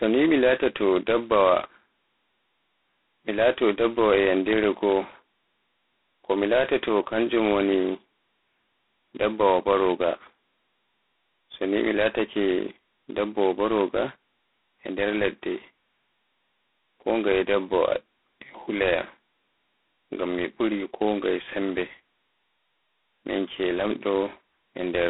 So ni mi latoto dabbawa, mi laato dabbawa e yandere goo, ko mi latoto kanjum woni dabbawa mbaroga. So ni I'm laatake dabbawa mbaroga e nder ladde kongaye dabbawa e hulaayam, ngam mi ɓuri kongaye sembe. Min ke lamɗo e nder